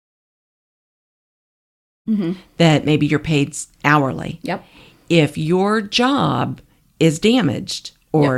That if you work in a job mm-hmm. that maybe you're paid hourly. Yep. If your job is damaged, or